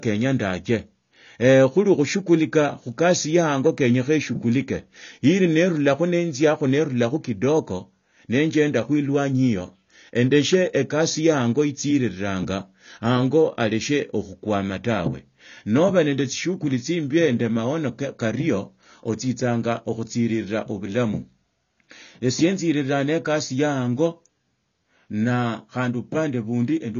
kenyaa ndaaka khuli khushugulika khukasi ya aango kenyekha eshughulika. Ili nerurakho ninziakho nerurakho kidogo nenjendakho elwanyi hiyo endeshe ekasi ya ango neetsiriranga ango, aleshe okhukwama tawe noba nende tsishughuli tsimba nende amaono kario otsitsanga okhutsirira obulamu esie nziriraa nekasi ya ango na khandi bupanda bundi ndi